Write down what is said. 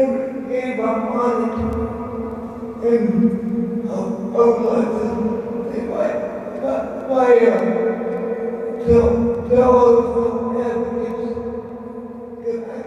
never gave up on it. And I'm glad that why, why, uh, tell, tell us advocates that